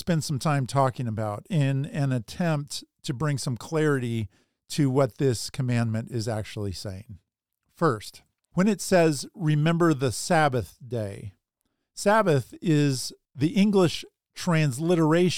spend some time talking about in an attempt to bring some clarity to what this commandment is actually saying. First, when it says, remember the Sabbath day, Sabbath is the English transliteration